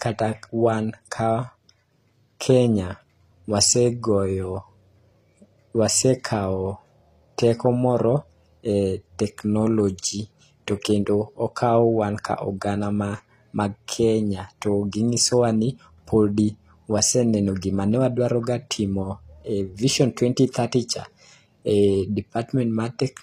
kata wan ka kenya, wasegoyo wasekawo teko moro e technology to kendo okawo wa kaka oganda ma ma kenya to ging'iso wa ni podi .Waseneno ni wadro ga timo e vison twenty thirty cha department mar